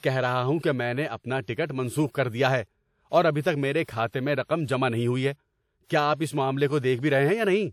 کہہ رہا ہوں کہ میں نے اپنا ٹکٹ منسوخ کر دیا ہے اور ابھی تک میرے کھاتے میں رقم جمع نہیں ہوئی ہے۔ کیا آپ اس معاملے کو دیکھ بھی رہے ہیں یا نہیں؟